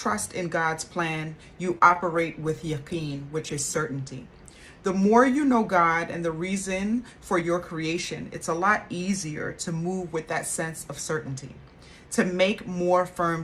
trust in God's plan, you operate with yaqeen, which is certainty. The more you know God and the reason for your creation, it's a lot easier to move with that sense of certainty to make more firm